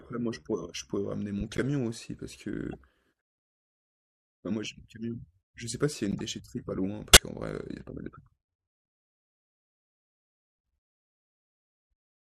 après, moi, je pourrais, je pourrais ramener mon camion aussi, parce que... bah, moi, j'ai mon camion. Je sais pas s'il y a une déchetterie pas loin, parce qu'en vrai, il y a pas mal de trucs.